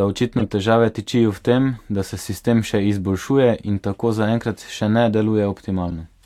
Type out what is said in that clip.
da očitno težave tičijo v tem, da se sistem še izboljšuje in tako zaenkrat še ne deluje optimalno.